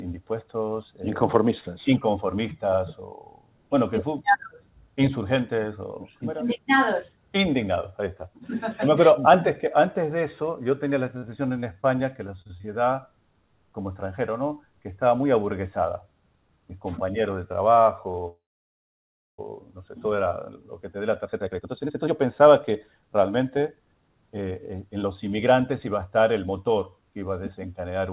indispuestos. Eh, inconformistas. Inconformistas o... Bueno, que fue insurgentes o indignados. Indignados, ahí está. Pero antes, que, antes de eso, yo tenía la sensación en España que la sociedad, como extranjero, ¿no? que estaba muy aburguesada mis compañeros de trabajo, no sé, todo era lo que te dé la tarjeta de crédito. Entonces, en ese entonces yo pensaba que realmente eh, en, los inmigrantes iba a estar el motor que iba a desencadenar